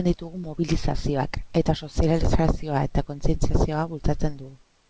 ditugu mobilizazioak, eta sozializazioa eta kontzientziazioa bultzatzen dugu.